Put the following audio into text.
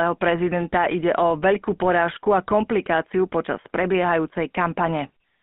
prezidenta ide o veľkú porážku a komplikáciu počas prebiehajúcej kampane.